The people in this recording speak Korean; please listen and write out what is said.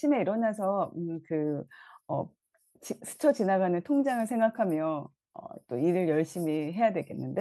일어나서 음, 그, 어, 지- 스쳐 지나가는 통장을 생각하며 어, 또 일을 열심히 해야 되겠는데?